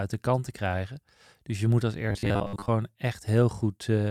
uit de kant te krijgen. Dus je moet als RTL ook gewoon echt heel goed eh,